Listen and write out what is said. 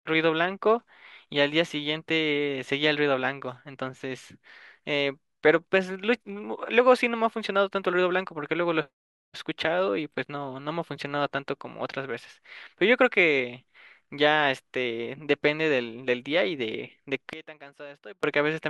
ruido blanco y al día siguiente seguía el ruido blanco. Entonces, eh, pero pues lu- mu- luego sí no me ha funcionado tanto el ruido blanco porque luego lo he escuchado y pues no, no me ha funcionado tanto como otras veces. Pero yo creo que ya, este, depende del, del día y de, de qué tan cansado estoy, porque a veces